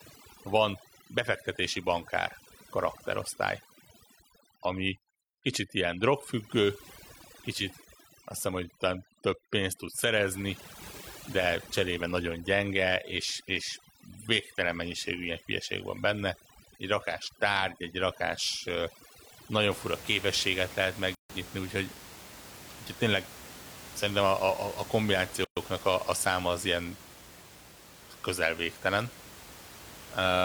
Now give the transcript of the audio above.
Van befektetési bankár karakterosztály, ami kicsit ilyen drogfüggő, kicsit azt hiszem, hogy talán több pénzt tud szerezni, de cserében nagyon gyenge, és, és végtelen mennyiségű ilyen hülyeség van benne. Egy rakás tárgy, egy rakás nagyon fura képességet lehet megnyitni, úgyhogy, úgyhogy tényleg szerintem a, a, a kombinációknak a, a száma az ilyen közel végtelen. Uh,